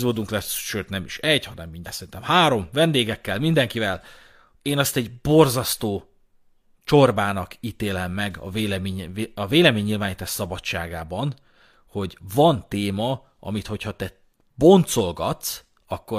epizódunk lesz, sőt nem is egy, hanem mindjárt szerintem három, vendégekkel, mindenkivel, én azt egy borzasztó csorbának ítélem meg a, vélemény, a véleménynyilvánítás szabadságában, hogy van téma, amit hogyha te boncolgatsz, akkor